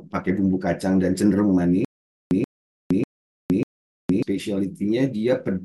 pakai bumbu kacang dan cenderung manis. spesialitinya dia pedes